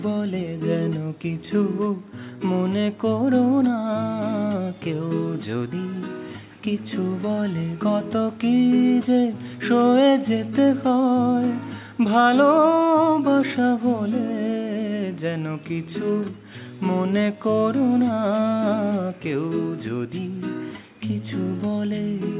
বলে যেন কিছু মনে করো না কেউ যদি কিছু বলে কত কি যে সয়ে যেতে হয় ভালোবাসা হলে যেন কিছু মনে করো না কেউ যদি কিছু বলে